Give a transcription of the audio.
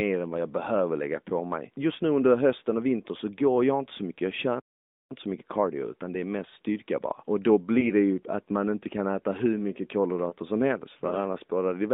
mer än vad jag behöver lägga på mig. Just nu under hösten och vintern så går jag inte så mycket, jag kör inte så mycket cardio utan det är mest styrka bara. Och då blir det ju att man inte kan äta hur mycket kolhydrater som helst för mm. annars spårar det